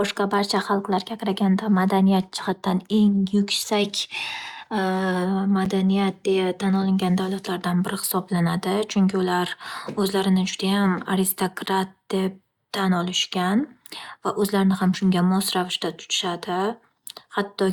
boshqa barcha xalqlarga qaraganda madaniyat jihatdan eng yuksak madaniyat deya tan olingan davlatlardan biri hisoblanad,i chunki ular o'zlarini judayam aristokrat deb tan olishgan va o'zlarini ham shunga mos ravishda tutishadi hattoki